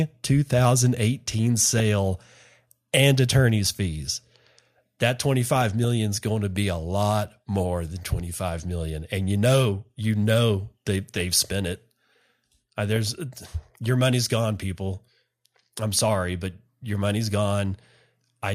2018 sale and attorney's fees that 25 million is going to be a lot more than 25 million and you know you know they, they've spent it uh, there's your money's gone people i'm sorry but your money's gone i